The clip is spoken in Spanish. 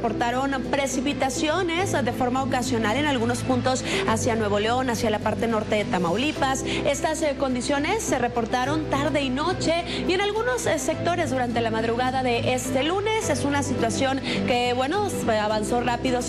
reportaron precipitaciones de forma ocasional en algunos puntos hacia Nuevo León, hacia la parte norte de Tamaulipas. Estas eh, condiciones se reportaron tarde y noche y en algunos eh, sectores durante la madrugada de este lunes. Es una situación que, bueno, avanzó rápido